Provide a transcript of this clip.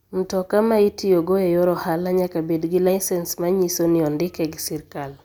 Mtoka ma itiyogo e yor ohala nyaka bed gi lisens manyiso ni ondike gi sirkal.